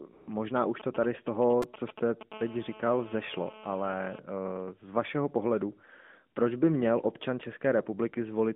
možná už to tady z toho, co jste teď říkal, vzešlo, ale eh, z vašeho pohledu, proč by měl občan České republiky zvolit